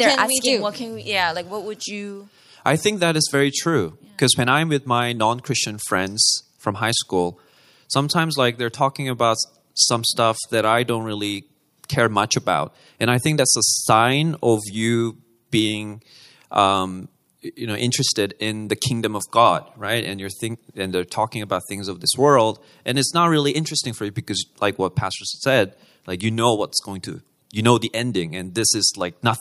they're asking, what can we? Yeah, like what would you? I think that is very true because yeah. when I'm with my non-Christian friends from high school, sometimes like they're talking about some stuff that I don't really care much about, and I think that's a sign of you being. Um, you know interested in the kingdom of god right and you're think and they're talking about things of this world and it's not really interesting for you because like what pastor said like you know what's going to you know the ending and this is like nothing